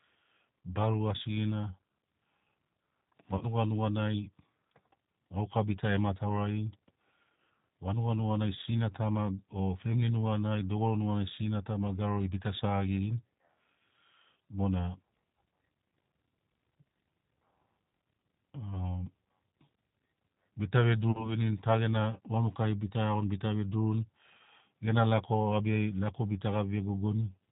baru asigina vanuga nuganai gauka bita emataurairini vanuga nuganai sina tama o femili nuganai dogoro nuganai sina tama garori bita segagirini bona bita veduru vivinini ta gena vamoka bita iagoni bita veduruni gena lako gabiai bita gabi vegogoni